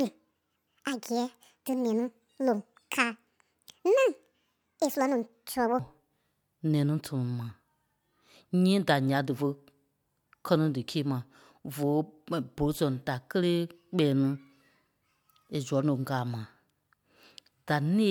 a gɛɛ dí nɛni loŋ káa. Ǹâŋ é surɔŋ loŋ sɔlɔ ɓô nɛni tɔnɔ mai, nyii da ya dífe kɛ́ ní díkia ma. Fo bolu sɛŋ da kélee kpɛɛ ní e surɔŋ kaa mai. Da née